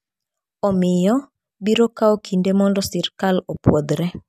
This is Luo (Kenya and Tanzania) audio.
Omiyo, biro kawo kinde mondo sirkal opwodhe.